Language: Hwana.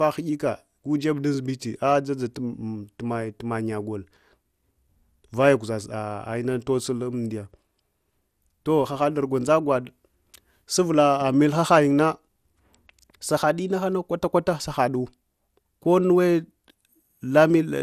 na’ahudika gujeb dun zibiti ah’ dzad zatumayya tumaya gol vara guza inana tosul amdiya toh ah ad argwanga gwwaɗa suvula melhaha yun nah sahadinana kwata kwat saha ɗu kunuwe